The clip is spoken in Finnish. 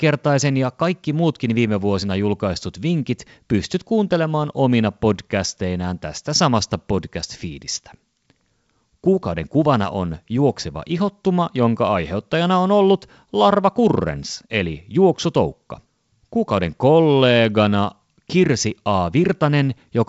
Tämänkertaisen ja kaikki muutkin viime vuosina julkaistut vinkit pystyt kuuntelemaan omina podcasteinaan tästä samasta podcast-fiidistä. Kuukauden kuvana on juokseva ihottuma, jonka aiheuttajana on ollut Larva Kurrens, eli juoksutoukka. Kuukauden kollegana Kirsi A. Virtanen, joka